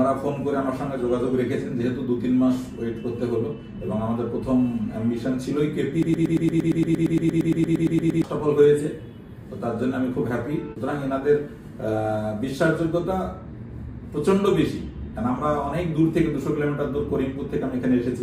ওনারা ফোন করে আমার সঙ্গে যোগাযোগ রেখেছেন যেহেতু দু তিন মাস ওয়েট করতে হলো এবং আমাদের প্রথম অ্যাম্বিশন ছিলই কেপিসি লাস্ট অফ অল হয়েছে তো তার জন্য আমি খুব হ্যাপি সুতরাং এনাদের বিশ্বাসযোগ্যতা প্রচণ্ড বেশি কারণ আমরা অনেক দূর থেকে দুশো কিলোমিটার দূর করিমপুর থেকে আমি এখানে এসেছি